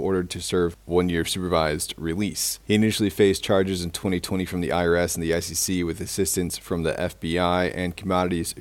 ordered to serve one year of supervised release. He initially faced charges in 2020 from the IRS and the SEC with assistance from the FBI and Commodities